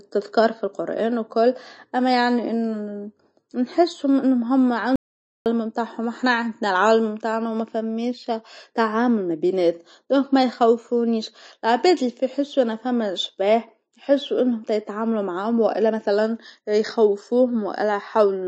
التذكار في القرآن وكل أما يعني أن نحسهم أنهم هما عندهم العالم بتاعهم احنا عندنا العالم بتاعنا وما ثمياش تعامل ما بينات دولاك ميخوفونيش، العباد لي فيحسو أن ثما أشباح يحسو أنهم تيتعاملو معاهم وإلا مثلا يخوفوهم ولا يحاولوا